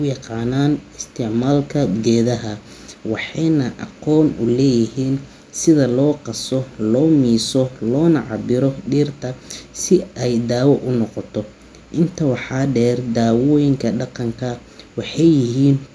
u yaqaanaan isticmaalka geedaha, waxayna aqoon u leeyihiin sida loo qaso, loo miiso, loona cabbiro dhirta si ay daawo u noqoto. Intaa waxaa dheer, daawooyinka dhaqanka waxay yihiin